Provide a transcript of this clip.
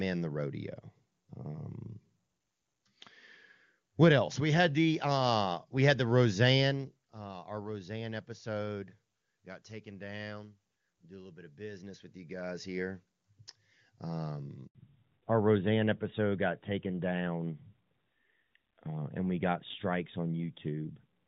the rodeo. Um, what else? We had the uh, we had the Roseanne, uh, our Roseanne episode got taken down. Do a little bit of business with you guys here. Um, our Roseanne episode got taken down uh, and we got strikes on YouTube,